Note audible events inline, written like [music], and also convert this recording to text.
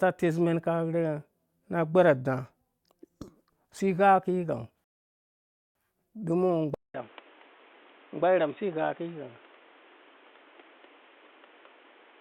atesmɛn ka [unintelligible] na ghɛr ada si gha ki yikango don ngɔ wu igbaa irham igbaa irham asis gha ki yikanga